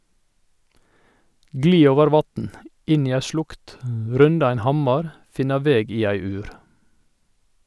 Gli over vatn, inn i ei slukt, runda ein hammar, finna veg i ei ur.